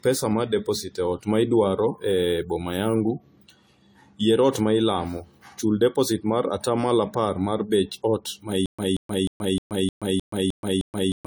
pesa mar deposit e ot ma idwaro e boma yangu. Yer ot ma ilamo, chul deposit mar ata malo apar mar bech ot ma